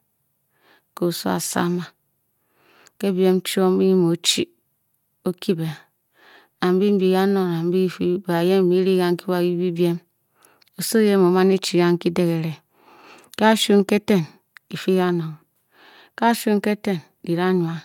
ko oso asama, ke biem chio, mbi nyi mu o chi, o-kyebe a mbyi byi kanong nang bi, be ba yen muu bi ri kanki wa bi byi biem oso oyen mu o-man e-chi kanki degere ka shuu nke oso ki-fii kanong ka shuu